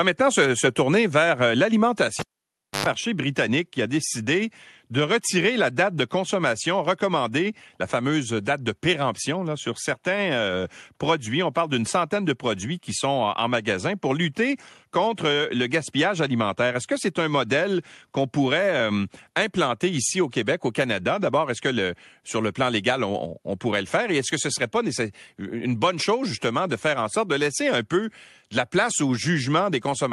va maintenant se, tourner vers euh, l'alimentation. supermarché britannique qui a décidé de retirer la date de consommation recommandée, la fameuse date de péremption là, sur certains euh, produits. On parle d'une centaine de produits qui sont en, magasin pour lutter contre euh, le gaspillage alimentaire. Est-ce que c'est un modèle qu'on pourrait euh, implanter ici au Québec, au Canada? D'abord, est-ce que le, sur le plan légal, on, pourrait le faire? Et est-ce que ce serait pas une bonne chose, justement, de faire en sorte de laisser un peu de la place au jugement des consommateurs,